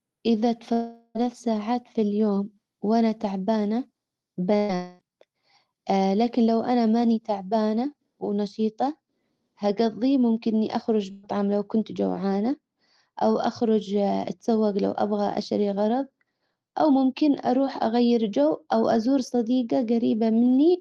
اذا تفرغت ثلاث ساعات في اليوم وانا تعبانة بنام لكن لو انا ماني تعبانة ونشيطة حقضيه ممكن اني اخرج مطعم لو كنت جوعانة او اخرج اتسوج لو ابغى اشتري غرض او ممكن اروح اغير جو او ازور صديجة جريبة مني